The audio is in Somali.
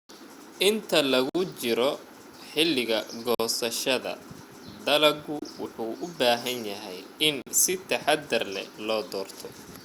Inta lagu jiro xilliga goosashada, dalaggu wuxuu u baahan yahay in si taxadar leh loo doorto.